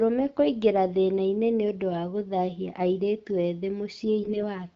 kũingĩra thĩna-inĩ nĩ ũndũ wa gũthahia airĩtu ethĩ mũciĩ-inĩ wake